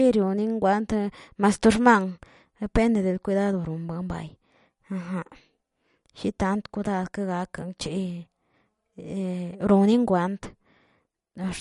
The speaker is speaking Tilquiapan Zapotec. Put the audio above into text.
chebriorin wante ast to xman depende del cuidadp romabbay jitant kwidad ke gakan ronen want